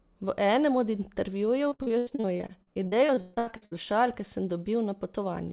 V enem od intervjujev pojasnjuje: "Idejo za take slušalke sem dobil na potovanju.